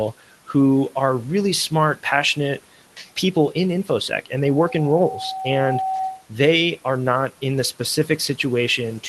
who are really smart, passionate people in InfoSec and they work in roles. And they are not in the specific situation